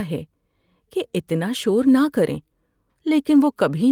ہے کہ اتنا شور نہ کریں، لیکن وہ کبھی